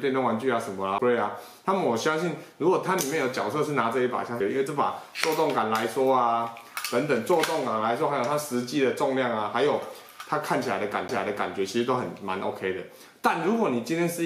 电动玩具啊什么啊，cosplay 啊，他们我相信如果它里面有角色是拿这一把枪，的，因为这把受动感来说啊。等等，做动啊来说，还有它实际的重量啊，还有它看起来的感觉，其实都很蛮 OK 的。但如果你今天是